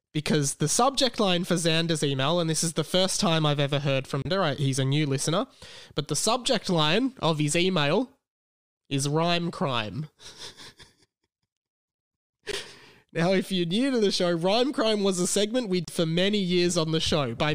Because the subject line for Xander's email, and this is the first time I've ever heard from Xander, I, he's a new listener, but the subject line of his email is rhyme crime. Now, if you're new to the show, Rhyme Crime was a segment we for many years on the show. By